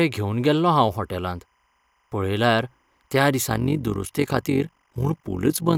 घेवन गेल्लों हांव हॉटेलांत, पळयल्यार त्या दिसांनी दुरुस्तेखातीर म्हूण पूलच बंद!